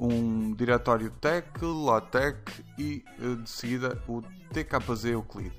um diretório tech, latec e eh, de seguida o TKZ Euclid.